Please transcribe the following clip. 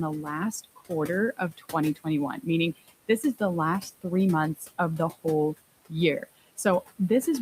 the last quarter of 2021, meaning this is the last three months of the whole year. So, this is